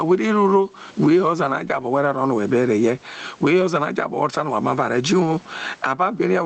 who re roro whe yo oza na jabo we̱ ro̱ jo̱ uwo ababo eri ha